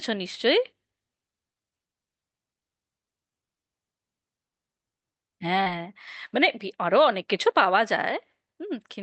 নিশ্চয়ই হ্যাঁ মানে বি- আরো অনেক কিছু পাওয়া যায় হুম